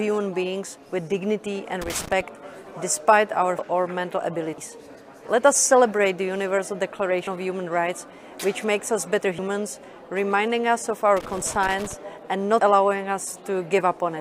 human beings with dignity and respect despite our or mental abilities. Let us celebrate the Universal Declaration of Human Rights, which makes us better humans, reminding us of our conscience and not allowing us to give up on it.